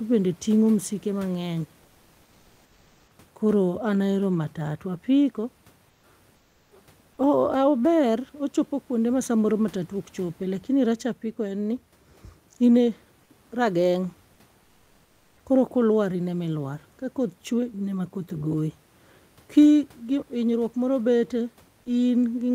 bende ting'o msike mang'eny. Koro an ahero matatu. Apiko, ober ochopo kuonde ma samoro matatu okchope. Lakini rach apiko en ni, in e rageng'. Koro kulwar in e ma ilwar, ka koth chwe in e ma koth ogoyi, kii hinyruok moro bete, in gi